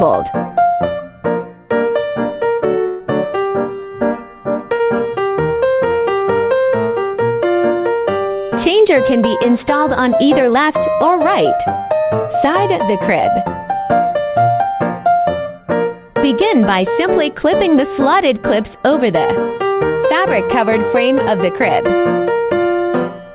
Changer can be installed on either left or right side of the crib. Begin by simply clipping the slotted clips over the fabric-covered frame of the crib.